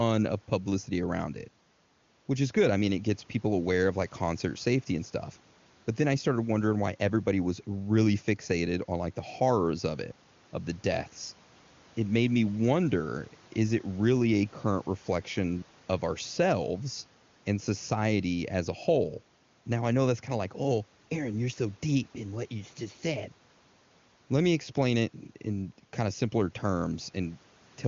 of publicity around it which is good. I mean, it gets people aware of like concert safety and stuff. But then I started wondering why everybody was really fixated on like the horrors of it, of the deaths. It made me wonder is it really a current reflection of ourselves and society as a whole? Now, I know that's kind of like, oh, Aaron, you're so deep in what you just said. Let me explain it in kind of simpler terms and tell